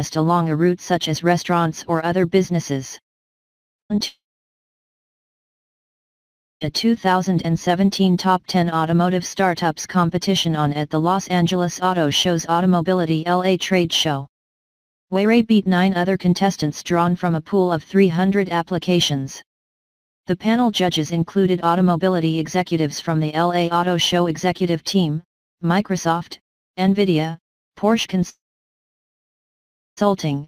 along a route such as restaurants or other businesses. On the 2017 Top 10 Automotive Startups competition on at the Los Angeles Auto Show's Automobility LA trade show. Wayray beat nine other contestants drawn from a pool of 300 applications. The panel judges included automobility executives from the LA Auto Show executive team, Microsoft, NVIDIA, Porsche Consulting, Consulting,